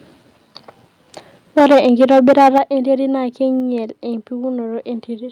ore enkitobirata enterit naa keing'iel empikunoto e nterit